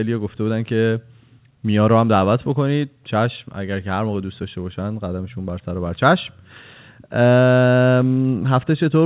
خیلی گفته بودن که میا رو هم دعوت بکنید چشم اگر که هر موقع دوست داشته باشن قدمشون بر سر و بر چشم هفته چطور